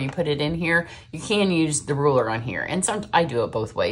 you put it in here. You can use the ruler on here. And some, I do it both ways,